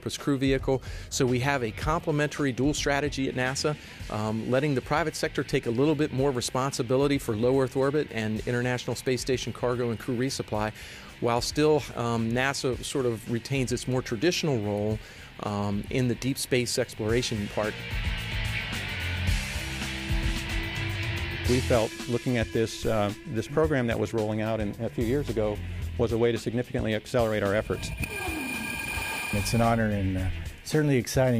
Crew Vehicle. So we have a complementary dual strategy at NASA, um, letting the private sector take a little bit more responsibility for low Earth orbit and International Space Station cargo and crew resupply while still um, NASA sort of retains its more traditional role um, in the deep space exploration part. We felt looking at this, uh, this program that was rolling out in, a few years ago was a way to significantly accelerate our efforts. It's an honor and uh, certainly exciting